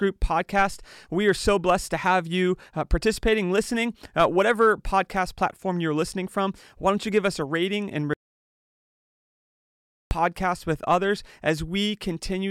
Group podcast. We are so blessed to have you uh, participating, listening, uh, whatever podcast platform you're listening from. Why don't you give us a rating and podcast with others as we continue